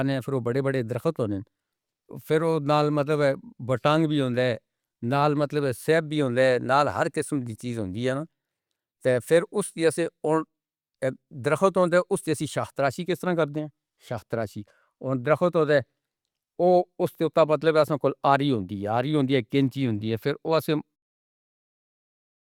لانے ہن پھر اوہ وڈے وڈے درخت ہوون پھر اوسے نال۔ مطلب ہے بٹانگ وی ہوندے نال۔ مطلب صاحب وی ہوندے نال۔ ہر قسم دی چیز ہوندی ہے ناں۔ پھر اوس توں اتے درخت ہوندے ہن۔ اوس جیہی شاخ راشی کس طرح کردے ہن؟ شاخ راشی اتے ڈرکو تاں۔ ادھر اوہ اوس نوں بتلائے بغیر کول آڑی ہوندی، آڑی ہوندی، کنچی ہوندی ہے۔ پھر اوہ جڑی شاخ، جوڑی